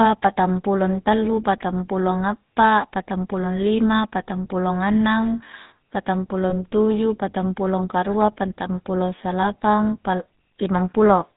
patang pulo tallu, patang pulo appa, patang pulo lima, patang pulo annang, patang pulo tuju, patang pulo karua, patang pulo salapang, pa limang pulo